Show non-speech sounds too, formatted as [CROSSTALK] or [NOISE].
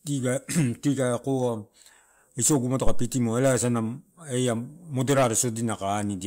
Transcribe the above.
[NOISE] tea kai koa. Isogu umana la kai freetimua ela agana moderoreai sodina kai aniegu.